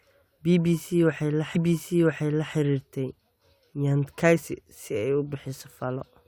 BBC waxay la xiriirtay Nyantakyi si ay u bixiso faallo.